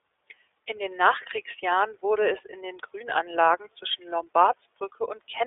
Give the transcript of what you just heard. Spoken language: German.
In den Nachkriegsjahren wurde es in den Grünanlagen zwischen Lombardsbrücke und